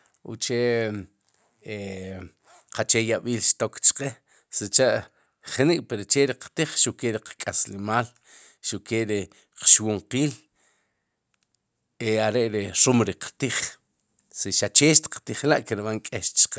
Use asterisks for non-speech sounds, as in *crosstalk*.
uche e *hesitation* qache yab'iil xtok chqe sicha'jnik'pri che xtiqtij xuqkee ri qk'aslimal xuq kee ri qxwinqiil, e *hesitation* are ri rum ri qtij si xaq chee xtiqtijla' kirb'an kéex chqe